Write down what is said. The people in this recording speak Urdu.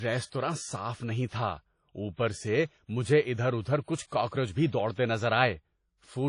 ریستوراں صاف نہیں تھا، اوپر سے مجھے ادھِر ادُھر کچھ کاکروچ بھی دوڑتے نظر آئے۔ (فوڈ